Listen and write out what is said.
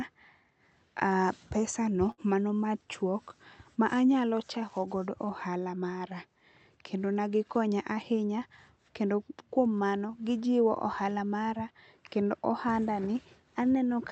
pesano mano machuok ma anyalo chako godo ohala mara. Kendo ne gikonya ahinya. Kendo kuom mano gijiwo ohala mara kendo ohanda ni aneno ka